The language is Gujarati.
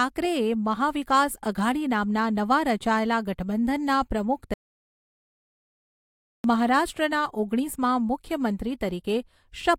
ઠાકરેએ મહા વિકાસ અઘાડી નામના નવા રચાયેલા ગઠબંધનના પ્રમુખ મહારાષ્ટ્રના ઓગણીસમા મુખ્યમંત્રી તરીકે